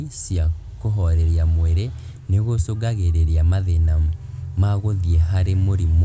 cia kũhoreria mwĩrĩ nĩgũcũngagĩrĩria mathĩna ma gũthiĩ harĩ mũrimũ